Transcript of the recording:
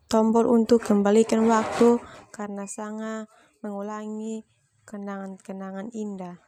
Tombol untuk kembalikan waktu karena sanga mengulangi kenangan kenangan indah.